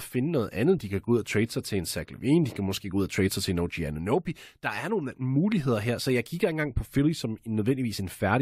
finde noget andet. De kan gå ud og trade sig til en Zach Levine, de kan måske gå ud og trade sig til en OG Ananobi. Der er nogle muligheder her, så jeg kigger engang på Philly som en, nødvendigvis en færdig